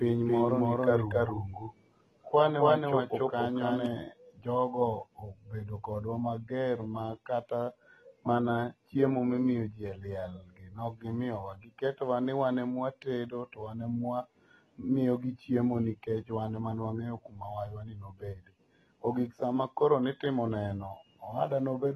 Piny moro ni karungu. Ka ne wachopo kanyo ne jogo obedo kodwa mager ma kata mana chiemo ma imoyo ji e liel ne ok gimiyowa. Giketowa ni wane ma watedo, to wan e ma wamiyo gi chiemo nikech wan ema ne wang'eyo kuma waywa ni nobede. Ogik sama koro nitimo neno. Owada ne obedo